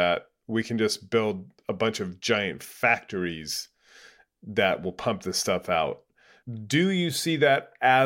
that. We can just build a bunch of giant factories that will pump this stuff out. Do you see that as